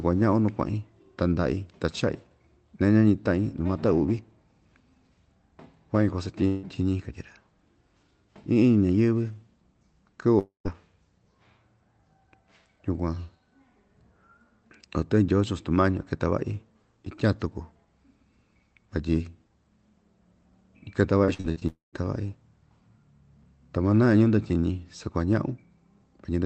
sakuaña'un nuu kua'in ta nda'i ta cha'i ña ña'ñi ta'in na matau'vi kua'in kuasatyiñi tyiñí katyi‑ra ii iñi ñayɨ́vɨ kɨ'vɨ yukuan ta ta'vi ndyoo chiun stumañio keta va'i ityaan tuku vatyi iketa va'i chi'in ndatyiñi iketa va'i ta manaa iñu ndatyiñi sakuaña'un vatyi